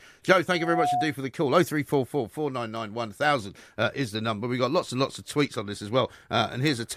Joe, thank you very much indeed for the call. 0344 499 1000 uh, is the number. We've got lots and lots of tweets on this as well. Uh, and here's a